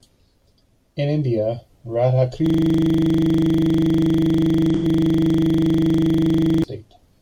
In India, Radhakrishnan's nation-state.